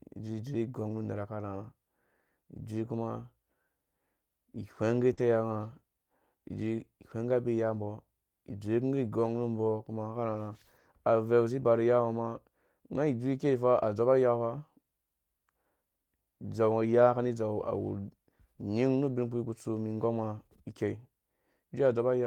ijui adzowe igong nu nerha karkarha ijui kuma, ihwenge teiya nga ijui iwheng abi iyambɔ idzowuge igong nubo kuma akarharha aveu zi ba ni iyangɔ ma nga ijui kani idzerh awu unyin nu bin kpi kutsu mu ngɔm nga ikei. ijui adzɔba iya